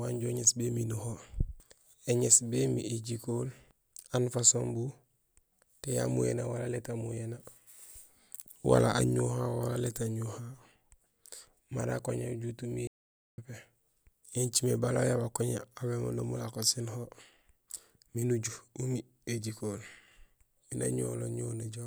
wan jo uŋéés bémi nuho; éŋéés bémi jikool, aan façon bu, té amuyéna té aléét amuyéna, wala añuhowa wala lét añuhowa; mara akoña ujut umi pépé. Yo écimé bala ujaab akoña aw bémundum ulako sén ho miin uju umi éjikool imbi nañuhoowlo ñuho naju